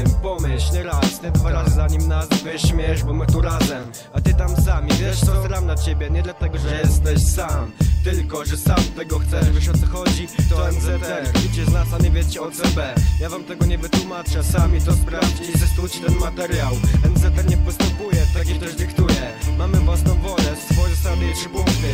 pomyśl nie raz, nie dwa razy zanim nas wyśmiesz Bo my tu razem, a ty tam sami Wiesz co, zram na ciebie, nie dlatego, że jesteś sam tylko, że sam tego chcesz Wiesz o co chodzi? To MZR Wiecie z nas, a nie wiecie o CB Ja wam tego nie wytłumaczę Sami to sprawdźcie i zestulcie ten materiał MZR nie postępuje, taki też dyktuje Mamy własną wolę, swoje zasady i trzy punkty